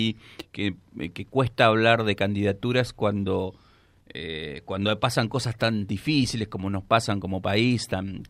ahí que, eh, cuesta hablar de candidaturas cuando, cuando pasan cosas tan difíciles como nos pasan como país, tan